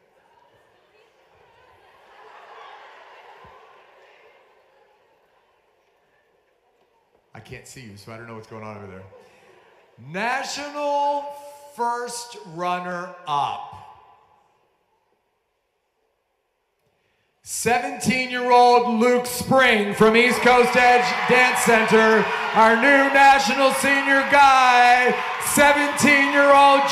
can't see you, so I don't know what's going on over there. National First Runner Up. 17 year old Luke Spring from East Coast Edge Dance Center, our new national senior guy, 17 year old